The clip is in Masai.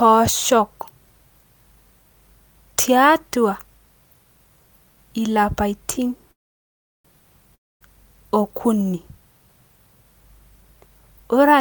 imposhok, tiatua ilapaitin okuni. ore